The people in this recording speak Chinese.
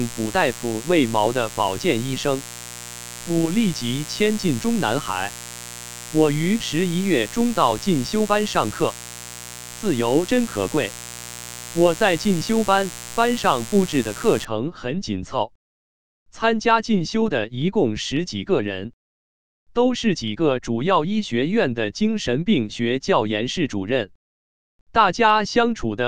卜大夫为毛的保健医生，卜立即迁进中南海。我于十一月中到进修班上课，自由真可贵。我在进修班班上布置的课程很紧凑，参加进修的一共十几个人。都是几个主要医学院的精神病学教研室主任，大家相处的